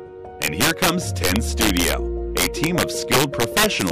And here comes 10 Studio, a team of skilled professionals